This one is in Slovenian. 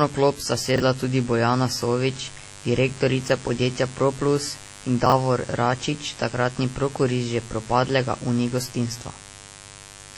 klop sta sedla tudi Bojana Sovič, direktorica podjetja Proplus, in Davor Račič, takratni prokurist že propadlega Uni gostinstva.